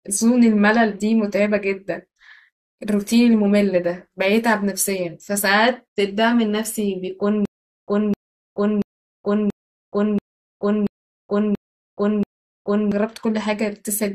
زون الملل دي متعبة جدا الروتين الممل ده بيتعب نفسيا فساعات الدعم النفسي بيكون جربت كل حاجة بتسأل